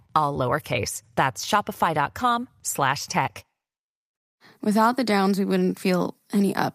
all lowercase. That's shopify.com slash tech. Without the downs, we wouldn't feel any